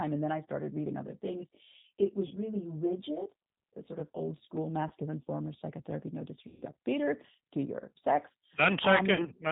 And then I started reading other things. It was really rigid, the sort of old school masculine form of psychotherapy. No disrespect, Peter, to your sex. None taken, um, none